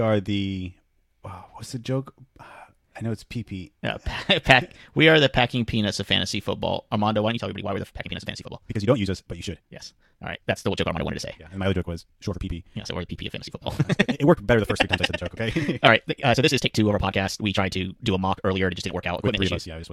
are the. Wow, what's the joke? I know it's PP. Yeah, pack, pack, we are the packing peanuts of fantasy football. Armando, why don't you tell everybody why we're the packing peanuts of fantasy football? Because you don't use us, but you should. Yes. All right. That's the joke Armando wanted to say. Yeah. And my other joke was sure for PP. Yeah, so or the PP of fantasy football. it, it, worked better the first three times I said the joke. Okay. All right. Uh, so this is take two of our podcast. We tried to do a mock earlier, and it just didn't work out. Equipment With issues. Us, yeah, it just